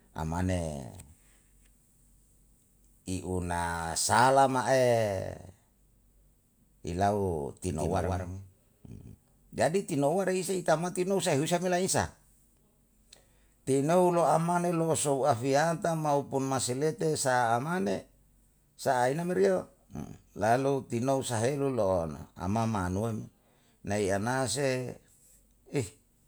amane iuna salama e ilau tino warmu jadi tino waru isi tino lo amane lo sawu afiata maupun maselete sa amane sa aina meriu lalu tino usahelu lo ama manuem naya nase.